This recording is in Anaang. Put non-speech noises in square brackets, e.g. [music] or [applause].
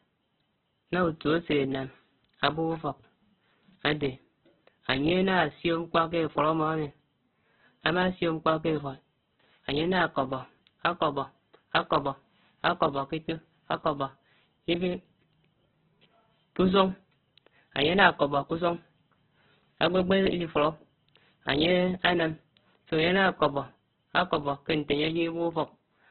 Náu tuó ásè nàm ábub ufók ádè, ányè ànà sió kè éfud ámò ádè, ámásiò mkpò kè éfud, ányè nà kòkpó, ákòkpó, ákòkpó, ákòkpò kè éfò, ákòkpó even, [hesitation] kè usung, ányè ànà kòkpò k’usung ányè ánd ákòkpó k’usung, ágwò ákpèyèm ádifudó, ányè ànàm so ènyè ànà ákòkpò, ákòkpó kè ntè ányè áyèm ibub ufòk,